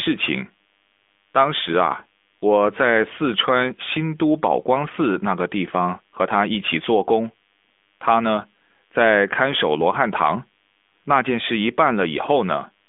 事情。当时啊，我在四川新都宝光寺那个地方和他一起做工，他呢在看守罗汉堂。那件事一办了以后呢，